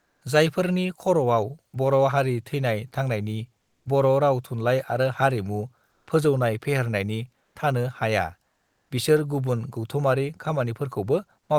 जायफोरनि खराव बर हारि थैनाय थांनायनि बर राव थुनलाइ आरो हारिमु फौजौनाय फेहेरनायनि थानो हाया बिसोर गुबुन गौथुमारि खामानिफोरखौबो